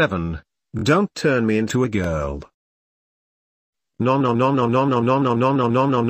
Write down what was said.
7. Don't turn me into a girl. No no no no no no no no no no no